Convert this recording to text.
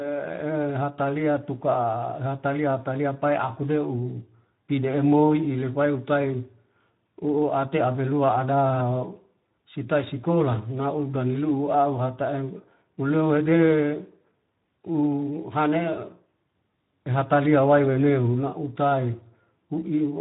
hatalia tuka hatale hatalea pai akudeuhu pide emoi ilepai utai u'uate apelua ada sitai sikola nuda nilu au hatael uliu ede u hanea hatalia wai wenauw na utai